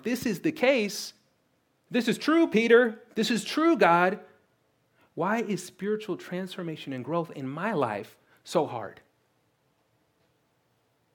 this is the case, this is true, Peter. This is true, God. Why is spiritual transformation and growth in my life so hard?